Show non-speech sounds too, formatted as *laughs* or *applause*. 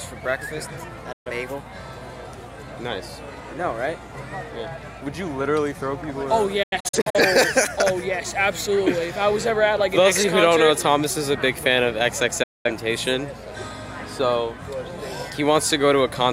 for breakfast at bagel. Nice. No, right? Yeah. Would you literally throw people? Around? Oh yes. Oh, *laughs* oh yes, absolutely. If I was ever at like an those of you who don't know, Thomas is a big fan of XXXTentacion, so he wants to go to a concert